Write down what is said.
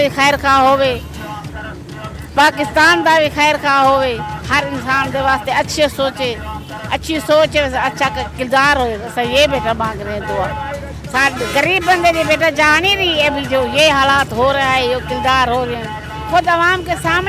भी खैर खा होवे पाकिस्तान का भी खैर खा होवे हर इंसान के वास्ते अच्छे सोचे अच्छी सोच अच्छा किरदार हो सर ये बेटा मांग रहे हैं दुआ तो गरीब बंदे ने बेटा जान ही रही है अभी जो ये हालात हो रहा है ये किरदार हो रहे हैं खुद तो आवाम के सामने